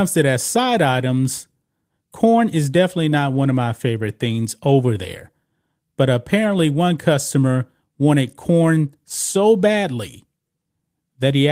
comes to their side items, corn is definitely not one of my favorite things over there. But apparently, one customer wanted corn so badly that he